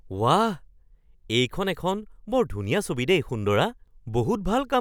ৱাহ! এইখন এখন বৰ ধুনীয়া ছবি দেই সুন্দৰা! বহুত ভাল